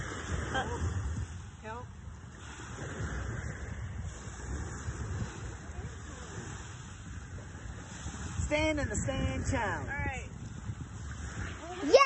Uh Help. Stand in the sand Challenge. Alright.